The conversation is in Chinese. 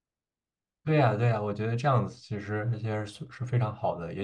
对呀，对呀，我觉得这样子其实其实是是非常好的。也